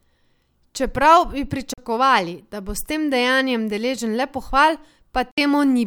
Čeprav bi pričakovali, da bo s tem dejanjem deležen le pohval, pa temu ni